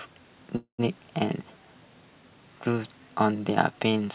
and on thier palms